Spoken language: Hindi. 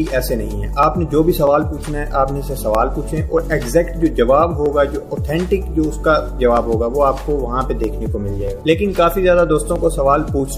ऐसे नहीं है आपने जो भी सवाल पूछना है आपने से सवाल पूछे और एग्जैक्ट जो जवाब होगा जो ऑथेंटिक जो उसका जवाब होगा वो आपको वहाँ पे देखने को मिल जाएगा लेकिन काफ़ी ज़्यादा दोस्तों को सवाल पूछना